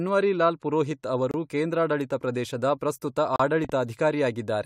ಬನ್ವಾರಿಲಾಲ್ ಪುರೋಹಿತ್ ಅವರು ಕೇಂದ್ರಾಡಳಿತ ಪ್ರದೇಶದ ಪ್ರಸ್ತುತ ಆಡಳಿತಾಧಿಕಾರಿಯಾಗಿದ್ದಾರೆ.